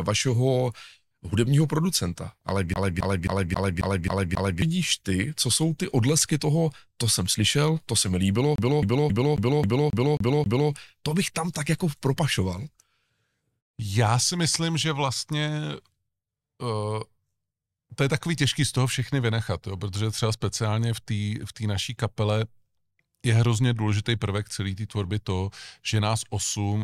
vašeho hudebního producenta. Ale kde vidíš ty? Co jsou ty odlesky toho, to jsem slyšel, to se mi líbilo, to bych tam tak jako propašoval? Já si myslím, že vlastně uh to je takový těžký z toho všechny vynechat, jo, protože třeba speciálně v té v naší kapele je hrozně důležitý prvek celé té tvorby to, že nás osm